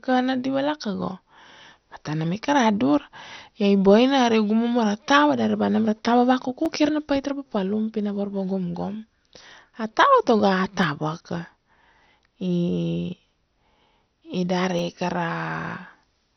na diva laka go, ta nam ika ra dur. Io i boina ari u gumu ma ra tava dari ba nam ra tava vakuku kir na pait ra papalum pi na varva gomgom. A tava tago a tava ka i dari ika ra